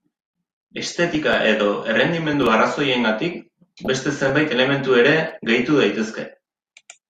Estetika edo errendimendu arrazoirengatik beste zenbait elementu ere gehitu daitezke.